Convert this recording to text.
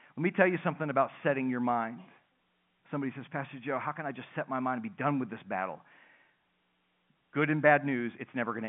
Let me tell you something about setting your mind. Somebody says, Pastor Joe, how can I just set my mind and be done with this battle? Good and bad news, it's never going to